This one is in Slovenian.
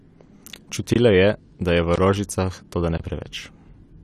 Čutila je, da je v rožicah, toda ne preveč.